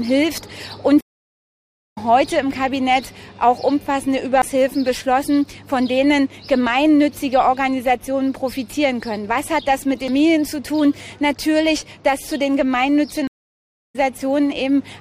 hilft betrifft. Und heute im Kabinett auch umfassende Überbrückungshilfen beschlossen, von denen gemeinnützige Organisationen profitieren können. Was hat das mit den Familien zu tun? Natürlich, dass zu den gemeinnützigen Organisationen eben